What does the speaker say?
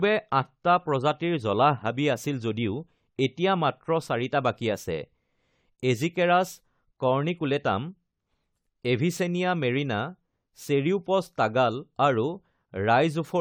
আঠটা প্ৰজাতিৰ জলাহ হাবি আছিল, যদিও এতিয়া মাত্ৰ চাৰিটা বাকী আছে: Aegiceras corniculatum, Avicennia marina, Ceriops tagal, আৰু ৰাইজোফোৰা